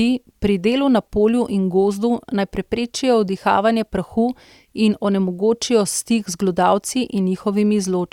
pri delu na polju in gozdu naj preprečijo vdihanje prahu in onemogočijo stik z glodavci in njihovimi izločki.